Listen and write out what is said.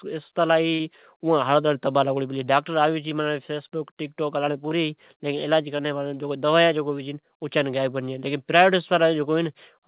اسپتالا ھے اویم صاکٹر علاج کونی کری پر ڈن سجو ٹکٹوک ،فیسبک ھلاڑی پوری ھی ۔جکو دوایا ھوی اچانی جائی۔ جکو پرویئیٹ ھے اوا